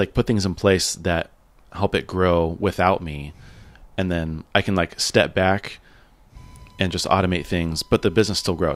like put things in place that help it grow without me and then I can like step back and just automate things, but the business still grows,